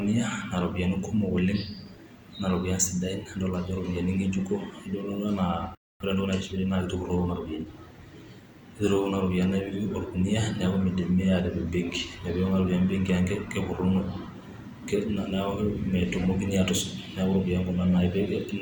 orkuniyia naa iropiyiani sidai idol ajo king'ejuko, ore entoki naatiship naa kitururoki kuna ropiyiani amu iropiyiani kuna napuruno, neeku metumokini aatipik ebengi